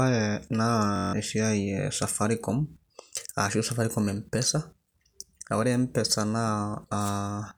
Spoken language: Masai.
baye naa esiai e safaricom arashu safaricom mpesa ore mpesa naa